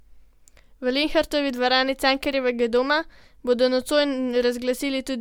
V Linhartovi dvorani Cankarjevega doma bodo nocoj razglasili